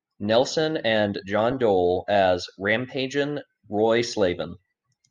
Nelson" and John Doyle as "'Rampaging' Roy Slaven".